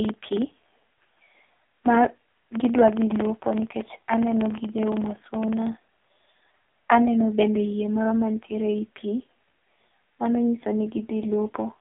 ei pii ma gidwa dhi lupo nikech aneno gige umo suna, aneno bende yie moro mantiere ei pii. Mano nyiso ni gidhi lupo.